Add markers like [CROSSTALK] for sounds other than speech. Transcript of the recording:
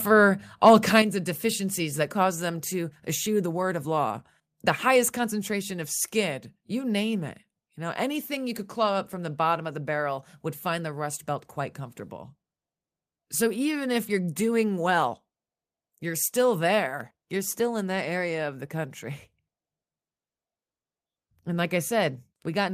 suffer all kinds of deficiencies that cause them to eschew the word of law. The highest concentration of skid, you name it. You know, anything you could claw up from the bottom of the barrel would find the Rust Belt quite comfortable. So even if you're doing well, you're still there. You're still in that area of the country. [LAUGHS] And like I said, we got